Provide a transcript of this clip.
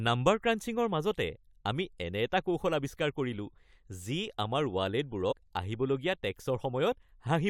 number ক্ৰাঞ্চিংৰ মাজতে, আমি এনে এটা কৌশল আৱিস্কাৰ কৰিলো যি আমাৰ ৱালেটবোৰক আহিবলগীয়া টেক্সৰ সময়ত